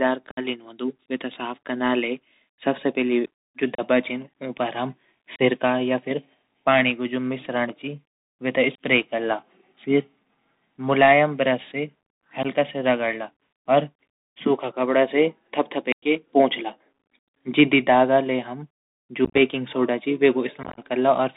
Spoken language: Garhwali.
कालीन हूंदू। वेथे साफ कनाले सबसे पैली जू धब्बा छन ऊ पर हम सिरका या पाणी कु जू मिश्रण च वेथे स्प्रे कला। फिर मुलायम बरस से हल्का से रगडला। अर सूखा कपडा से हल्का से थपथपे की पौंछला। जिद्दी दाग तै हम जू बैंकिंम सोडा च वेकू इस्तेमाल